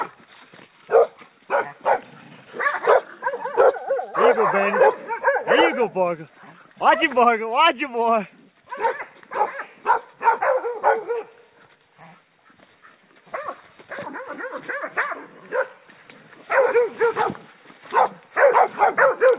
Benny. There you go, Borgo. Watch it, Borgo. Watch it,